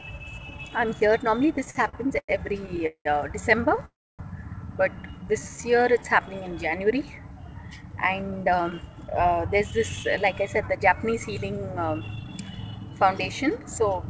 I'm here. Normally, this happens every uh, December, but this year it's happening in January, and um, uh, there's this uh, like i said the japanese healing um, foundation so